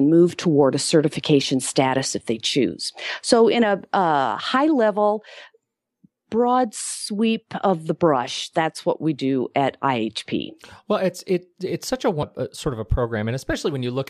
move toward a certification status if they choose. So in a, a uh, high level broad sweep of the brush. That's what we do at IHP. Well, it's it it's such a uh, sort of a program, and especially when you look